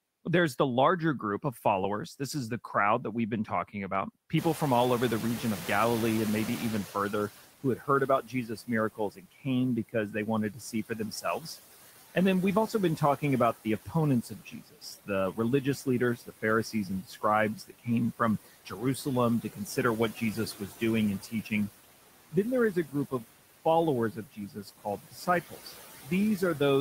There's the larger group of followers. This is the crowd that we've been talking about. People from all over the region of Galilee and maybe even further who had heard about Jesus' miracles and came because they wanted to see for themselves. And then we've also been talking about the opponents of Jesus, the religious leaders, the Pharisees and scribes that came from Jerusalem to consider what Jesus was doing and teaching. Then there is a group of followers of Jesus called disciples. These are those who